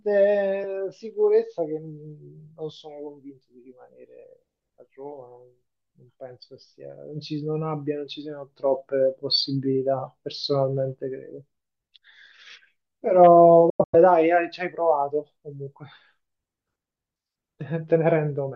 sufficiente sicurezza che non sono convinto di rimanere a Roma, non, non penso che sia, non ci, non abbia, non ci siano troppe possibilità, personalmente credo. Però vabbè, dai, hai- ci hai provato comunque, te ne rendo